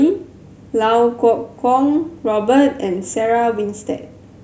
Lau Kuo Kwong Robert and Sarah Winstedt